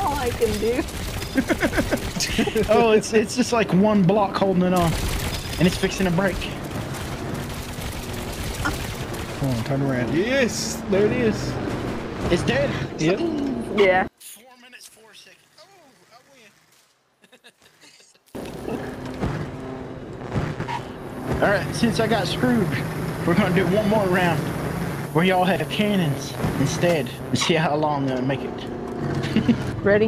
all I can do. oh, it's it's just like one block holding it on, and it's fixing to break. Come on, turn around. Yes, there it is. It's dead. Yep. Yeah. Four minutes, four seconds. Oh, I win. all right, since I got screwed, we're gonna do one more round where y'all have cannons instead and see how long I make it. Ready?